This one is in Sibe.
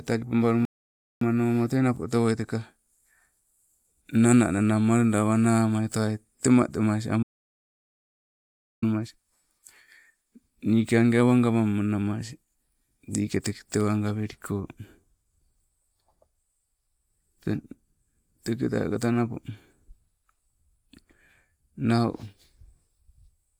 talipabalamano tee napo tewoi tekas nana nanangma loida awa nameitoai temetemas lumanamas niike agee awa gawammanamas like tekee tewa gaweliko. Teng teketai tang napo nau